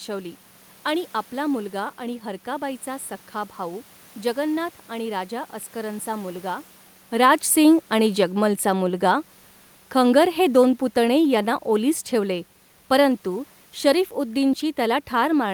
दर्शवली आणि आपला मुलगा आणि हरकाबाईचा सख्खा भाऊ, जगन्नाथ आणि राजा अस्करनचा मुलगा, राज सिंग आणि जगमलचा मुलगा, खंगर हे दोन पुतणे यांना ओलीस ठेवले परंतु शरीफ उद दिनची त्याला ठार